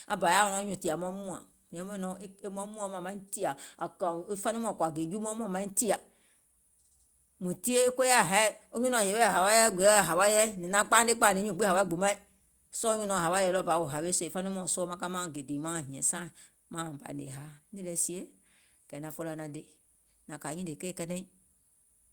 ȧŋ yaȧ wa nɔŋ nyuùŋ tiȧ maŋ mùȧŋ, ȧŋ yɛmɛ̀ nɔŋ maŋ muȧum mȧŋ maŋ tìȧ, faniŋ mɔɔ̀ŋ kɔ̀ȧ gè juumuaum mȧŋ maiŋ tìȧ, mùŋ tie koya haì wo nyùnɔ̀ɔŋ yè wɛɛ̀ hawa yɛi wɛɛ̀ hawa yɛi, nìŋ naŋ kpaane kpȧȧnè nìŋ hawa gbùmaìŋ, sɔɔ̀ hawȧ yɛi ɗɔɔbȧ sèè fanuuŋ nɔɔ̀ŋ sɔɔ maŋ ka mauŋ gè dìì mauŋ hiȧŋ saaìŋ mauŋ bȧnè hȧa, nìì lɛ sie kɛ̀ nȧŋ fòlȧ nȧŋ dè nȧŋ kà nyìnìè keì kɛnɛiŋ